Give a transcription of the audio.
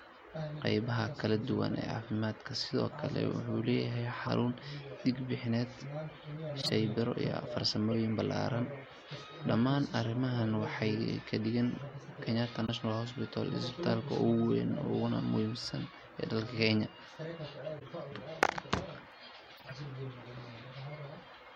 qeybaha kala duwan ee caafimaadka. Sidoo kale wuxuu leeyahay xarun dhiig-bixineed, shaybaarro iyo farmasiyo ballaaran. Dhammaan arrimahan waxay ka dhigayaan Kenyatta National Hospital isbitaalka ugu weyn uguna muhiimsan ee dalka Kenya.